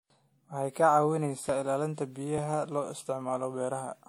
Waxay ka caawisaa ilaalinta biyaha loo isticmaalo beeraha.